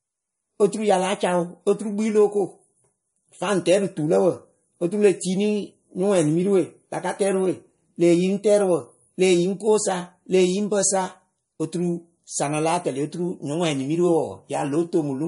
oturu ya la ca wɨ oturu kpi lóo ko faŋ tɛ rɨ tulǝwǝ oturu le tiini ŋʊwɛnimirɨwe la ka tɛ rɨ we. Lee yi ŋ tɛ rɨ wǝ lée yi ŋ ko sa, lée yi ŋ pǝ sa oturu sanɨ láa tɛlɩ oturu ŋʊŋwɛnimirɨwe wɔɔ ya lóo tomu lɨŋ